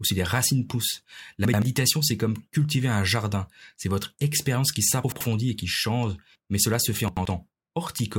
ou si les racines poussent. La méditation, c'est comme cultiver un jardin. C'est votre expérience qui s'approfondit et qui change, mais cela se fait en temps horticole